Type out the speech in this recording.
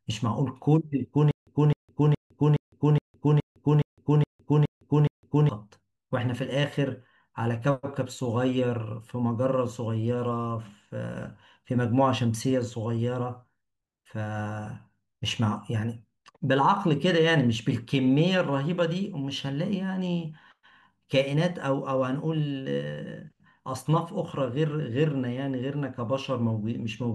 مش معقول كل الكون فقط واحنا في الآخر على كوكب صغير في مجرة صغيرة في في مجموعة شمسية صغيرة ف مش مع يعني بالعقل كده يعني مش بالكمية الرهيبة دي ومش هنلاقي يعني كائنات أو أو هنقول آه، أصناف أخرى غير غيرنا يعني غيرنا كبشر موجود مش